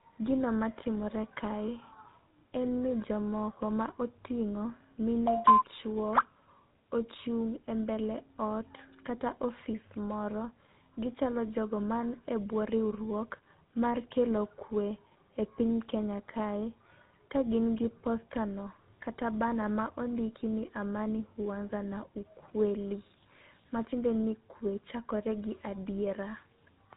Gino matimore kae en ni jomoko ma oting'o mine gi chwo, ochung' e mbele ot, kata office moro. Gichalo jogo mani e bwo riwruok mar kelo kwe e piny Kenya kae. Ka gin gi poster no kata banner ma ondiki ni amani huanza na ukweli matiende ni kwe chakore gi adiera.